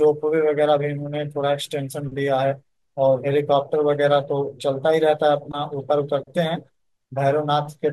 रोप वे वगैरह भी इन्होंने थोड़ा एक्सटेंशन दिया है और हेलीकॉप्टर वगैरह तो चलता ही रहता है अपना ऊपर उतरते हैं भैरवनाथ के